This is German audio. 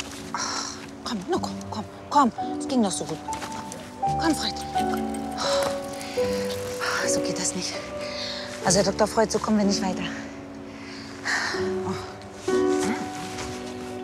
Ach, komm, nur komm, komm, komm. Es ging doch so gut. Komm, Freud. So geht das nicht. Also, Herr Dr. Freud, so kommen wir nicht weiter.